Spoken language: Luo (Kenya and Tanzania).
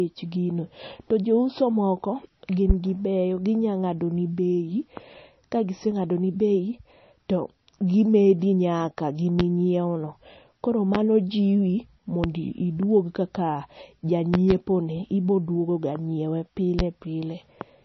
bech gino. To jouso moko gin gibeyo, ginyalo ng'ado ni bei. Kagiseng'ado ni bei, to gimedi nyaka gima inyiewo no. Koro mano jiwi mondo iduog kaka janyiepo ne. Iboduogo ga nyiewe pile pile.